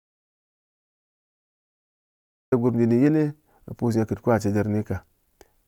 gurm ji ndɨn yil be pus ye kɨt ko ghá chedɨr nyi ka,